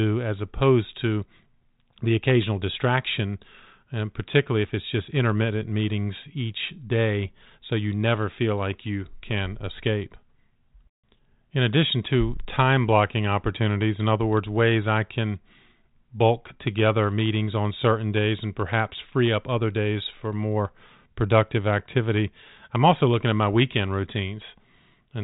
do as opposed to the occasional distraction? and particularly if it's just intermittent meetings each day, so you never feel like you can escape. In addition to time blocking opportunities, in other words, ways I can bulk together meetings on certain days and perhaps free up other days for more productive activity, I'm also looking at my weekend routines. And